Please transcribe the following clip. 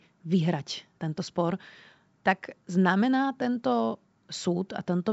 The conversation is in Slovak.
vyhrať tento spor. Tak znamená tento súd a tento